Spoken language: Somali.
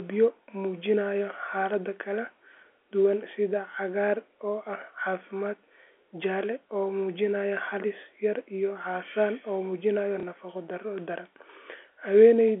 midabyo muujinaya xaalado kala duwan sida cagaar oo ah caafimaad, jaalle oo muujinaya halis yar iyo casaan oo muujinaya nafaqo-darro daran. Haweeneyda